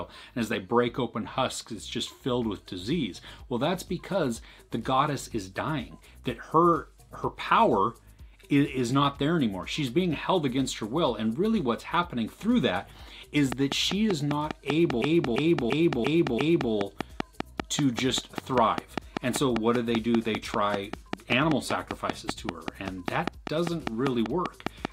And as they break open husks, it's just filled with disease. Well, that's because the goddess goddess is dying, that her her power is, is not there anymore. She's being held against her will, and really what's happening through that is that she is not able to just thrive. And so what do they do? They try animal sacrifices to her, and that doesn't really work. And then they try the collection